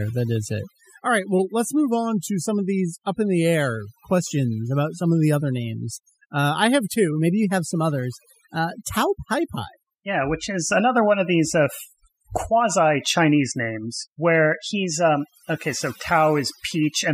That is it. All right. Well, let's move on to some of these up in the air questions about some of the other names. Uh, I have two. Maybe you have some others. Uh, Tao Pai Pai. Yeah, which is another one of these uh, quasi Chinese names where he's um okay. So Tao is peach, and